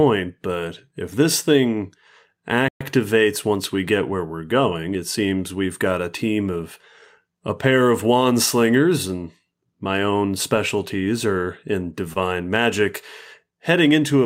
point, but if this thing activates once we get where we're going, it seems we've got a team of a pair of wand slingers and my own specialties are in divine magic, heading into a